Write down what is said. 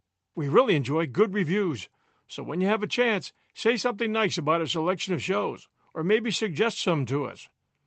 We really enjoy good reviews, so when you have a chance, say something nice about our selection of shows, or maybe suggest some to us.